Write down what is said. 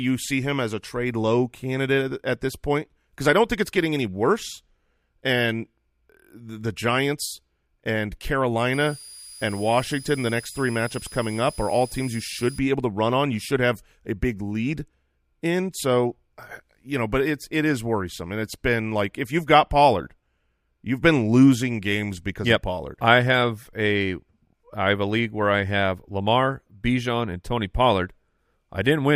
you see him as a trade low candidate at this point because I don't think it's getting any worse. And the Giants and Carolina and Washington, the next three matchups coming up, are all teams you should be able to run on. You should have a big lead in. So, uh, you know, but it's it is worrisome, and it's been like if you've got Pollard, You've been losing games because yep. of Pollard. I have a I have a league where I have Lamar, Bijan, and Tony Pollard. I didn't win